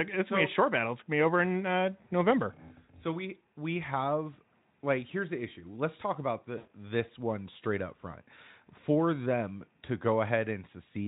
like it's so, gonna be a short battle. It's gonna be over in uh, November. So we we have like here's the issue. Let's talk about the this one straight up front. For them to go ahead and secede